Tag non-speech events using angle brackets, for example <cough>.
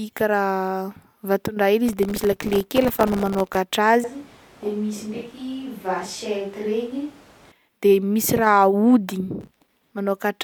karaha <hesitation> vatondraha hely de misy lakile kely ahafahanao manôkatra azy, de misy ndraiky vachette regny, de misy raha ahodiny manôkatra